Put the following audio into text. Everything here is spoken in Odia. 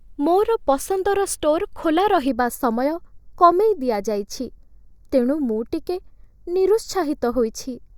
ମୋର ପସନ୍ଦର ଷ୍ଟୋର୍ ଖୋଲା ରହିବା ସମୟ କମେଇ ଦିଆଯାଇଛି, ତେଣୁ ମୁଁ ଟିକେ ନିରୁତ୍ସାହିତ ହୋଇଛି।